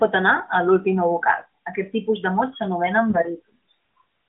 pot anar a l'última vocal, aquest tipus de mots s'anomenen barítons.